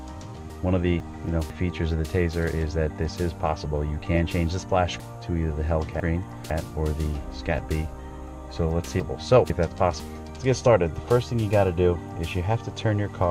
you know, one of the features of the TaZer is that this is possible. You can change the splash screen to either the Hellcat or the Scat Bee. So let's see if that's possible. So let's get started. The first thing you got to do is you have to turn your car